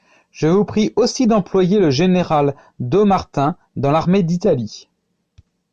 Je vous prie aussi d'employer le général Dommartin dans l'armée d'Italie.